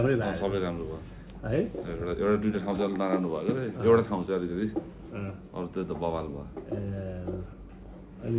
राम्रै भयो सबै राम्रो भयो है एउटा एउटा दुइटा ठाउँ चाहिँ अलिक नराम्रो भयो क्या एउटा ठाउँ चाहिँ अलिकति अरू त्यो त बवाल भयो